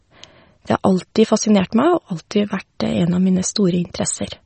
Det har alltid fascinert meg og alltid vært en av mine store interesser.